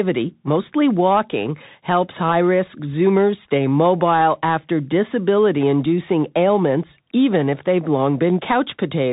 activity, mostly walking, helps high risk Zoomers stay mobile after disability inducing ailments, even if they've long been couch